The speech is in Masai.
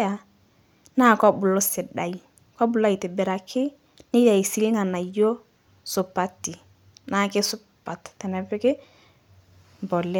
naa kebulu sidai, kobulu aitibiraki, netii sii lng'anayo supati, naa keisupat tenepiki mbolea